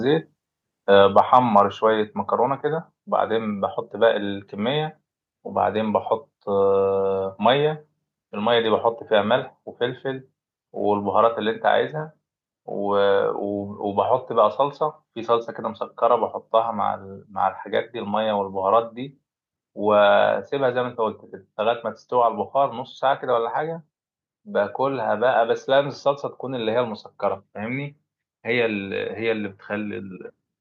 زيت آه، بحمر شويه مكرونه كده وبعدين بحط باقي الكميه وبعدين بحط آه، ميه الميه دي بحط فيها ملح وفلفل والبهارات اللي انت عايزها و... و... وبحط بقى صلصة في صلصة كده مسكرة بحطها مع ال... مع الحاجات دي المية والبهارات دي واسيبها زي ما انت قلت كده لغاية ما تستوي على البخار نص ساعة كده ولا حاجة باكلها بقى بس لازم الصلصة تكون اللي هي المسكرة فاهمني هي اللي هي اللي بتخلي ال-